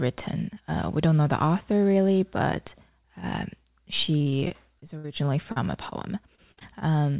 written. Uh, we don't know the author really, but um, she was originally from a poem, um,